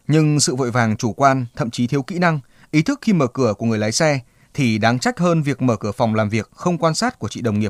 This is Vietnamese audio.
nhưng sự vội vàng chủ quan, thậm chí thiếu kỹ năng, ý thức khi mở cửa của người lái xe thì đáng trách hơn việc mở cửa phòng làm việc không quan sát của chị đồng nghiệp